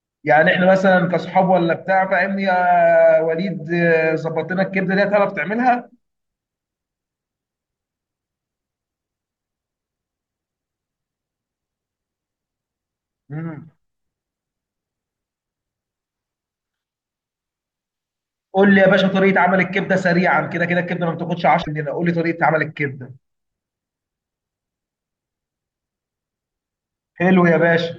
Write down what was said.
يعني احنا مثلا كصحاب ولا بتاع فاهمني يا وليد آه، ظبط لنا الكبده دي تعرف تعملها مم. قول لي يا باشا طريقه عمل الكبده سريعا كده كده الكبده ما بتاخدش 10 مننا قول لي طريقه عمل الكبده حلو يا باشا